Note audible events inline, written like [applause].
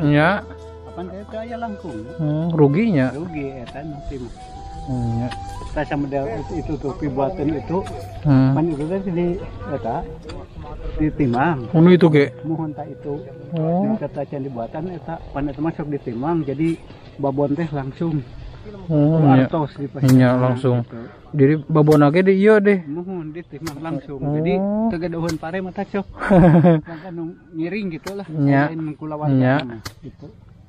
nya pan eta aya langsung hmm, ruginya rugi eta nanti hmm. saya sama dia itu tuh buatan itu hmm. man itu tadi di eta di timang anu itu ke mohon tak itu oh. yang kata can dibuatan eta eh, pan eta masuk di timang jadi babon teh langsung Oh, iya. iya, langsung. Gitu. Jadi babon aja di iya deh. Mohon di timang langsung. Oh. Jadi tegedohan pare mata sok. Mangka [laughs] anu ngiring gitu lah. Iya. Lain mengkulawan. Iya. Gitu.